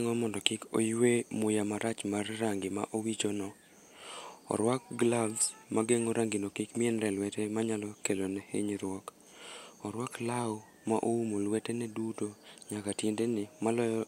mondo kik oywe muya marach mar rangi ma owichono. Orwak gloves magengó rangino kik mienre e lwete, manyalo kelone hinyruok. Orwak lau, ma oumo lwetene duto, nyaka tiendene maloyo